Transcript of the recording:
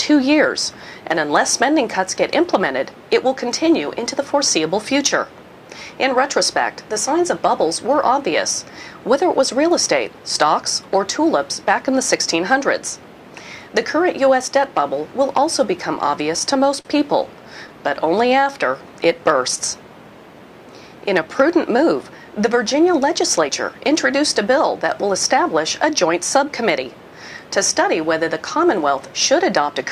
two years, and unless spending cuts get implemented, it will continue into the foreseeable future. In retrospect, the signs of bubbles were obvious, whether it was real estate, stocks, or tulips back in the 1600s. The current U.S. debt bubble will also become obvious to most people, but only after it bursts. In a prudent move, the Virginia legislature introduced a bill that will establish a joint subcommittee to study whether the Commonwealth should adopt a